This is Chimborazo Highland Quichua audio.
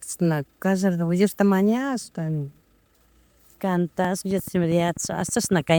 chashna Diosta mañashta, catashpa Diospuk shimita yachashpa chashan